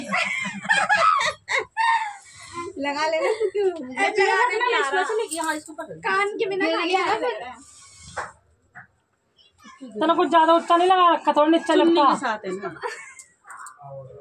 लगा लेना तो कान के बिना तने कुछ ज्यादा उच्चा नहीं लगा रखा थोड़ा नीचा लगता